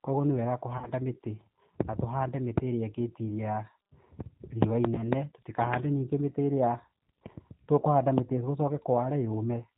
koguo nĩ wega kũhanda mĩtĩ na tũhande mĩtĩ ĩrĩa ĩngĩtiria riũa inene tũtikahande mĩtĩ irĩa tũkũhanda mĩtĩ kware yũme.